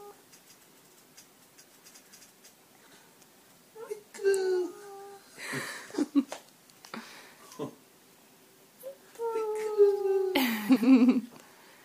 Peekaboo.